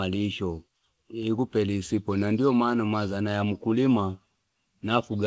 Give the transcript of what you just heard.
malisho ikupela isipo na ndio maana umazana yamkulima naafugaji